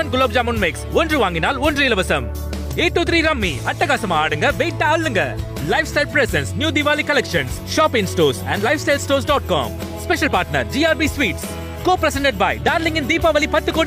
seven gulab jamun mix ஒன்று வாங்கினால் ஒன்று இலவசம் எயிட் த்ரீ ரம்மி அட்டகாசமா ஆடுங்க வெயிட்டா அள்ளுங்க Lifestyle presents new Deepavali collections shop in stores and Lifestyle stores dot com special partner GRB sweets co present by டார்லிங்கின் தீபாவளி பத்து கோடி